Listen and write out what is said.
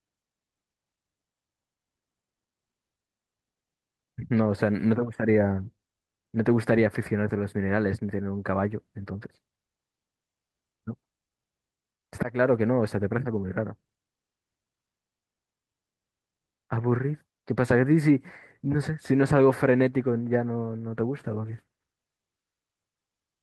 No, o sea, no te gustaría, no te gustaría aficionarte a los minerales ni tener un caballo, entonces, ¿no? Está claro que no, o sea, te parece algo muy raro. Aburrido. ¿Qué pasa? ¿Que a ti si, no sé, si no es algo frenético ya no, no te gusta? o qué?